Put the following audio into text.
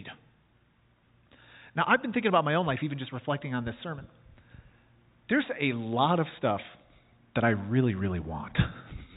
Now, I've been thinking about my own life, even just reflecting on this sermon. There's a lot of stuff that I really, really want.